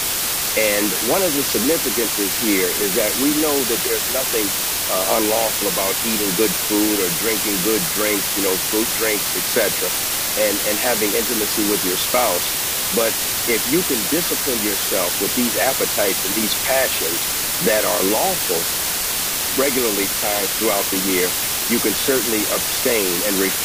And one of the significances here is that we know that there's nothing uh, unlawful about eating good food or drinking good drinks, you know, fruit drinks, etc., and and having intimacy with your spouse. But if you can discipline yourself with these appetites and these passions that are lawful regularly timed throughout the year, you can certainly abstain and refrain